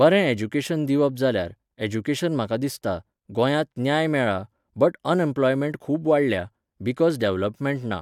बरें ऍज्युकेशन दिवप जाल्यार, एज्युकेशन म्हाका दिसता, गोंयांत न्याय मेळ्ळा, बट अनएम्प्लॉयमँट खूब वाडल्या, बिकॉज डॅव्हलपमेंट ना.